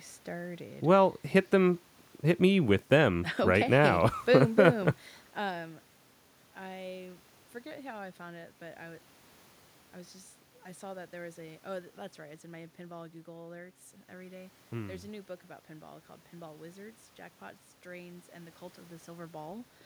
started. Well, hit them, hit me with them okay. right now. boom, boom. Um, I forget how I found it, but I I was just I saw that there was a oh that's right it's in my pinball Google alerts every day. Hmm. There's a new book about pinball called Pinball Wizards: Jackpots, Drains, and the Cult of the Silver Ball